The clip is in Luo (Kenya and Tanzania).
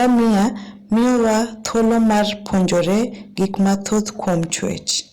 ngamia miyowa thuolo mar puonjore gik mathoth kuom chwech.